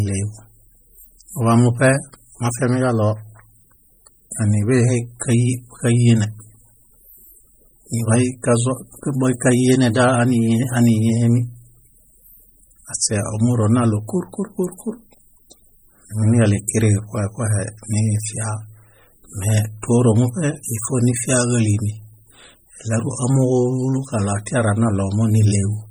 Muḃamuṗe moafiamiġaɭo ániḃeheka káyene, niḃay kazo káyenedal ániye ániyẽhemi. Aśe ómuro naɭo kúr kúr kúr kúr numuiġaɭo íkerẽhe ṗohe ṗohe nifia, me tóro muṗe ífo nifiaġálimi. Ileruamooġo úlu úlu kaɭo atiaranaɭomo níɭeġu.